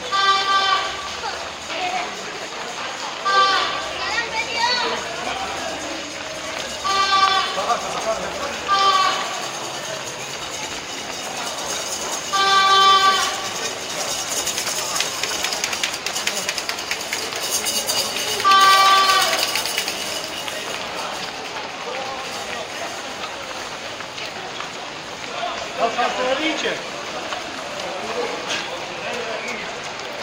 To satellicie.